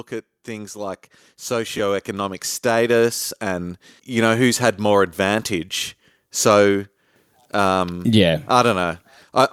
at things like socioeconomic status and, you know, who's had more advantage. So, um, yeah, I don't know. I,